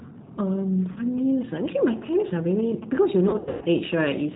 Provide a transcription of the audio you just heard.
um funniest ah actually my parents are very because you know their age right it's